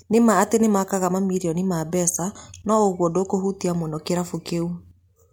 Nĩma atĩ nĩmakaga mamirioni ma mbeca no ũguo ndũkũhutia mũno kĩrabu kĩu